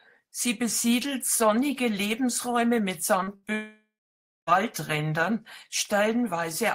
Sie besiedelt sonnige Lebensräume mit Sandböden Waldränder, stellenweise